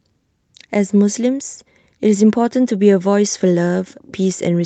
as Muslims IT is important to be A voice for love peace and